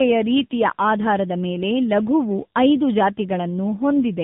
ರೀತಿಯ ಆಧಾರದ ಮೇಲೆ ಲಘುವು ಐದು ಜಾತಿಗಳನ್ನು ಹೊಂದಿದೆ.